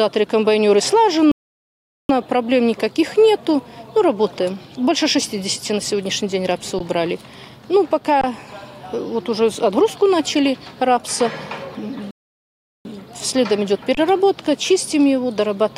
комбайнеры слаженно, проблем никаких нету. Ну, работаем. Больше 60 на сегодняшний день рапса убрали. Ну, пока вот уже отгрузку начали рапса. Следом идет переработка, чистим его, дорабатываем,